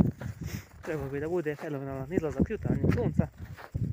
Treba bi da bude fenomenalan izlazak jutarnjeg sunca.